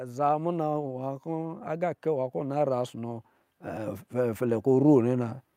aza muna agā kɛ nwa kɔ̄ ɔ na ra ɔsɔ̄ nɔ fɛlɛ-fɛlɛ kɔ̄ ɔ na